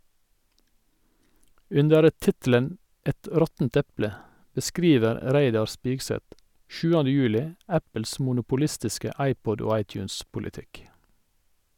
Under tittelen "Et råttent eple" beskriver Reidar Spigseth 7. juli Apples monopolistiske iPod- og iTunes-politikk.